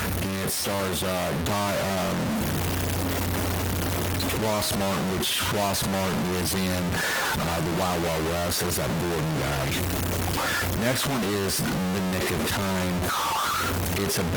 And it stars uh, Di, um, Ross Martin, which Ross Martin is in uh, the Wild Wild West as that Gordon guy. Next one is The Nick of Time. It's